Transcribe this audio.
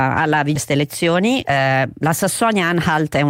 alla vigilia queste elezioni uh, la Sassonia-Anhalt è